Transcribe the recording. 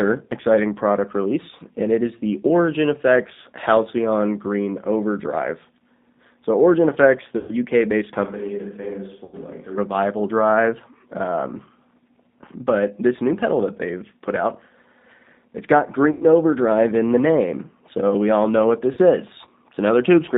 exciting product release, and it is the Origin Effects Halcyon Green Overdrive. So, Origin Effects, they're a UK based company. They're famous for like the Revival Drive. Um, but this new pedal that they've put out, it's got Green Overdrive in the name. So, we all know what this is. It's another Tube